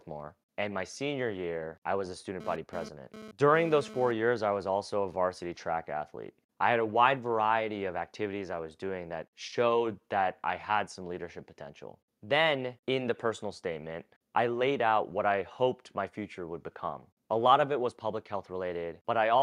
Swarthmore. And my senior year, I was a student body president. During those four years, I was also a varsity track athlete. I had a wide variety of activities I was doing that showed that I had some leadership potential. Then, in the personal statement, I laid out what I hoped my future would become. A lot of it was public health related, but I